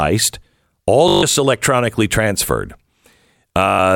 heist all just electronically transferred. Uh,